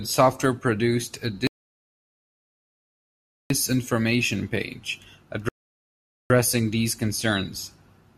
Software produced a "dis-information page" addressing these concerns.